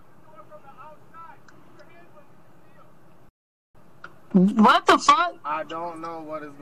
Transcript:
What the fuck? I don't know what is